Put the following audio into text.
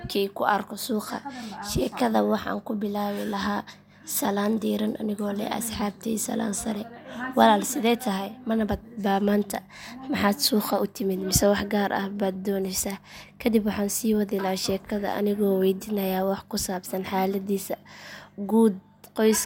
ku arko suuqa sheekada waxaan ku bilaabi lahaa salaan diirran anigoo leh asxaabtaay salaan sare walaal sidee tahay ma nabad baa maanta maxaad suuqa u timid mise wax gaar ah baad dooneysay kadib waxaan sii wadi lahaa sheekada anigoo weydiinaya wax ku saabsan xaaladdiisa guud